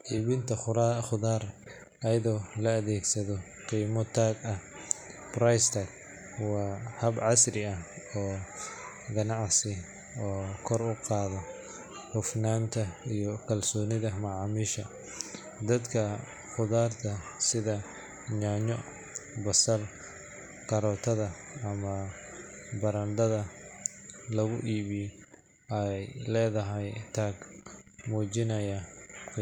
Iibinta khudaarta iyadoo la adeegsado qiimo-tag ah (price tag) waa hab casri ah oo ganacsi oo kor u qaada hufnaanta iyo kalsoonida macaamiisha. Marka khudaarta sida yaanyo, basal, karootada, ama barandhada lagu iibinayo ay leedahay tag muujinaya